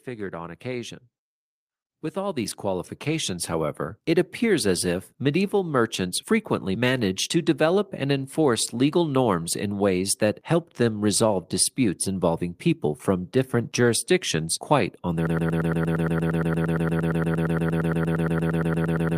figured on occasion. With all these qualifications, however, it appears as if medieval merchants frequently managed to develop and enforce legal norms in ways that helped them resolve disputes involving people from different jurisdictions quite on their Later